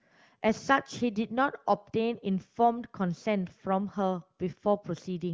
as such he did not obtain informed consent from her before proceeding